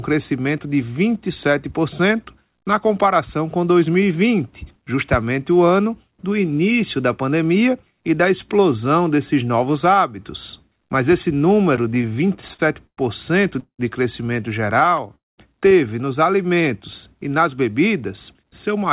crescimento de 27% na comparação com 2020, justamente o ano do início da pandemia e da explosão desses novos hábitos. Mas esse número de 27% de crescimento geral teve nos alimentos e nas bebidas seu